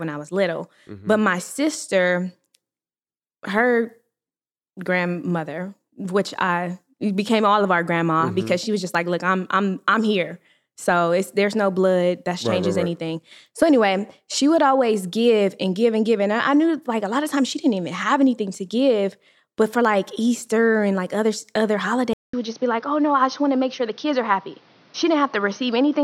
when I was little. Mm-hmm. But my sister, her grandmother, which I became all of our grandma mm-hmm. because she was just like, look, I'm I'm I'm here. So it's there's no blood that changes right, right, right. anything. So anyway, she would always give and give and give. And I, I, knew like a lot of times she didn't even have anything to give. But for like Easter and like other other holidays, she would just be like, "Oh no, I just want to make sure the kids are happy." She didn't have to receive anything